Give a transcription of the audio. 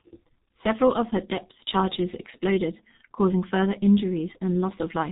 Several of her depth charges exploded, causing further injuries and loss of life.